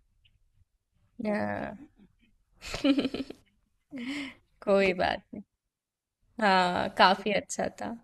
हाँ कोई बात नहीं हाँ काफी अच्छा था